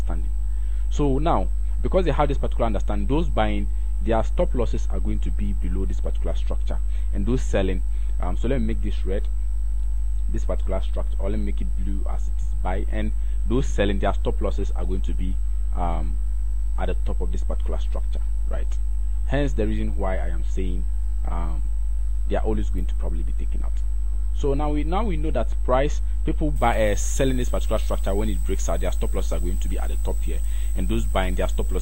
understanding. So now, because they have this particular understanding, those buying their stop losses are going to be below this particular structure, and those selling. Um, so let me make this red, this particular structure, or let me make it blue as it is buy, and those selling their stop losses are going to be um, at the top of this particular structure, right? Hence the reason why I am saying um, they are always going to probably be taken out so now we now we know that price people buy uh, selling this particular structure when it breaks out their stop losses are going to be at the top here and those buying their stop losses